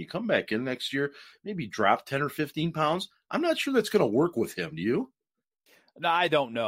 you come back in next year, maybe drop 10 or 15 pounds. I'm not sure that's going to work with him. Do you? No, I don't